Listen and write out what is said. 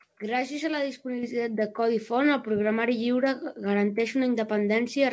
Gràcies a la disponibilitat del codi font, el programari lliure garanteix una independència